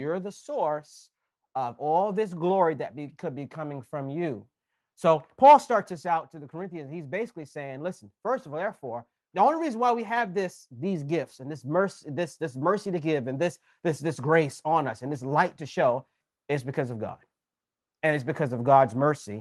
you're the source of all this glory that be, could be coming from you. So Paul starts us out to the Corinthians. He's basically saying, listen, first of all, therefore, the only reason why we have this these gifts and this mercy this this mercy to give and this this this grace on us and this light to show is because of God. And it's because of God's mercy.